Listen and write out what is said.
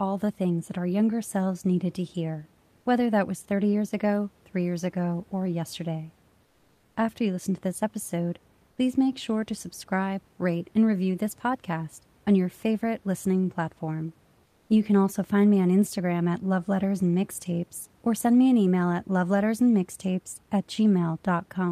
all the things that our younger selves needed to hear, whether that was 30 years ago, three years ago, or yesterday. After you listen to this episode, please make sure to subscribe, rate, and review this podcast on your favorite listening platform. You can also find me on Instagram at Love Letters and Mixtapes or send me an email at mixtapes at gmail.com.